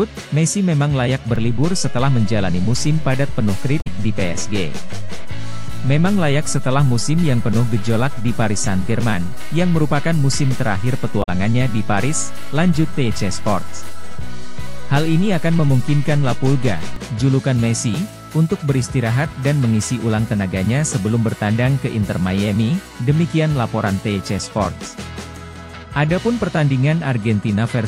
Messi memang layak berlibur setelah menjalani musim padat penuh kritik di PSG. Memang layak setelah musim yang penuh gejolak di Paris Saint-Germain, yang merupakan musim terakhir petualangannya di Paris, lanjut TC Sports. Hal ini akan memungkinkan La Pulga, julukan Messi, untuk beristirahat dan mengisi ulang tenaganya sebelum bertandang ke Inter Miami, demikian laporan TC Sports. Adapun pertandingan Argentina